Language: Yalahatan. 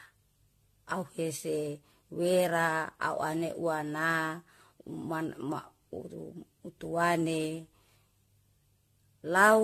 auw hese wera, auw ane uwana man uru utuwane lau